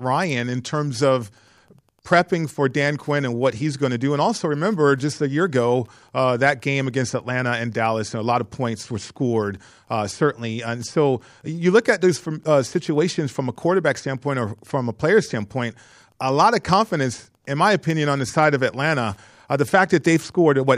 Ryan in terms of prepping for Dan Quinn and what he's going to do. And also remember, just a year ago, uh, that game against Atlanta and Dallas, and a lot of points were scored, uh, certainly. And so you look at those from, uh, situations from a quarterback standpoint or from a player standpoint a lot of confidence, in my opinion, on the side of Atlanta. Uh, the fact that they've scored, what,